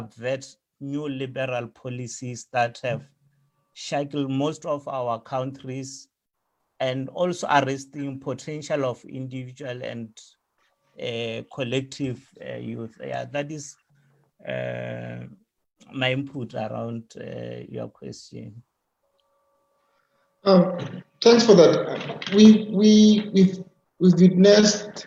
subvert new liberal policies that have shackled most of our countries and also arresting potential of individual and uh, collective uh, youth. Yeah, that is uh, my input around uh, your question. Um, thanks for that. We we we've, we've witnessed